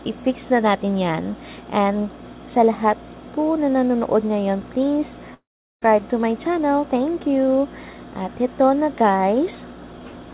i-fix na natin yan. And sa lahat po na nanonood ngayon, please subscribe to my channel. Thank you. At ito na guys.